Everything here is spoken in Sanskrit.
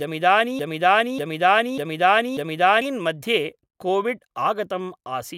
इदमिदानीमेव नैण्टीन् मध्ये कोविड् आगतम् आसीत्